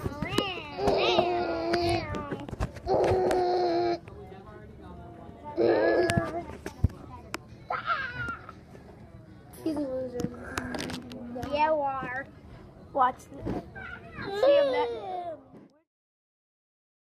He's a loser. Yeah, you are. Watch this. See him next. Where's my finger? Is it even